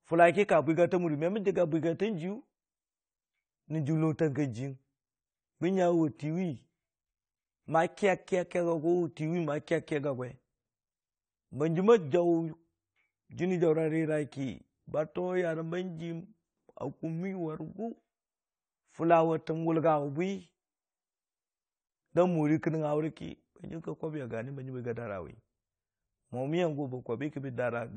fʊla ki, ka bwigata muri me mən jəgga bwigatang jiyʊ rə jʊnglo tang kan jiyəng bən nya wʊ tii wi ma kiyak kiyak a gwe, ban hanjim a jaʊ jɨnii jaʊre a rira ki ba too yarəm ba jiyəm a kʊm warigʊ, fʊla wʊ təm wʊlga bwi da mori kə nəngnga wʊrə ki, kə hanjim ka kaʊbwi a gani hanjim ba yigi a daarawi, mwami yigi ki ba dara